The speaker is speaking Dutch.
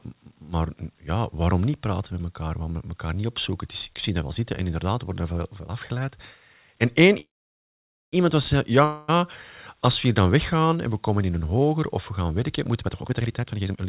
maar ja, waarom niet praten met elkaar? Waarom met elkaar niet opzoeken? Het is, ik zie dat wel zitten en inderdaad worden er wel veel afgeleid. En één iemand was, eh, ja, ja, als we hier dan weggaan en we komen in een hoger of we gaan werken, moeten wij toch ook met de realiteit van de gsm